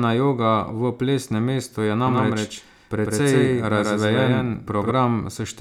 joga v Plesnem mestu je namreč precej razvejen program s